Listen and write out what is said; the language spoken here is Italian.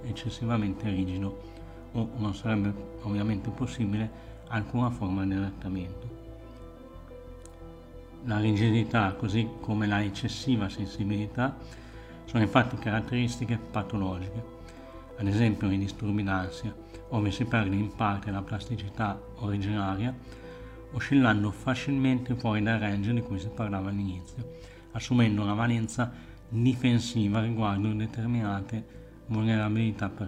eccessivamente rigido, o non sarebbe ovviamente possibile alcuna forma di adattamento. La rigidità, così come la eccessiva sensibilità, sono infatti caratteristiche patologiche ad esempio disturbi d'ansia, ove si perde in parte la plasticità originaria, oscillando facilmente fuori dal range di cui si parlava all'inizio, assumendo una valenza difensiva riguardo determinate vulnerabilità